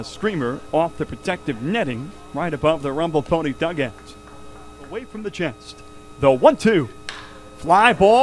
screamer off the protective netting right above the Rumble Pony dugout. Away from the chest. The 1 2. Fly ball